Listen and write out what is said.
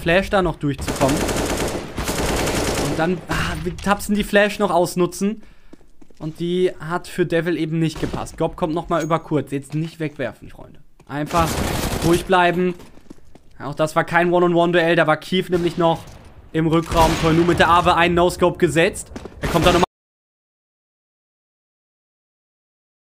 Flash da noch durchzukommen. Dann ah, Tapsen die Flash noch ausnutzen. Und die hat für Devil eben nicht gepasst. Gob kommt nochmal über kurz. Jetzt nicht wegwerfen, Freunde. Einfach ruhig bleiben. Auch das war kein One-on-One-Duell. Da war Kief nämlich noch im Rückraum. Toll, mit der Abe einen No-Scope gesetzt. Er kommt da nochmal geht